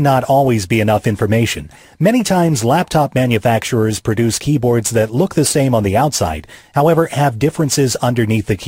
not always be enough information. Many times laptop manufacturers produce keyboards that look the same on the outside, however have differences underneath the